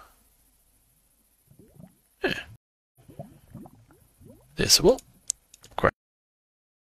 Yeah. There's the wool, grey